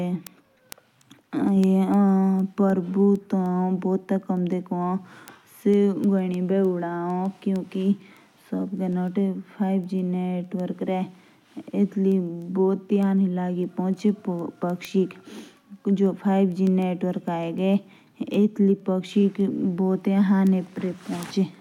नवंबर तेई आओ दिसंबर।